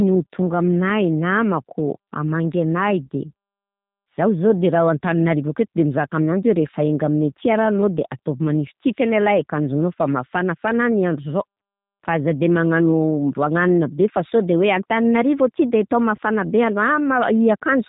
ho tonga aminahy ai, namako hamangy anahy de zaho zô de raha ho Antananarivo aketo de mizaka aminanjy rehefa hiainga aminay aty ara anao de ataovy manifitify ane lay akanjonao fa mafanafana ny andro zao fa aza de magnano vagnanina be fa sao de hoe Antananarivo aty de atao mafana be a- am- i akanjo,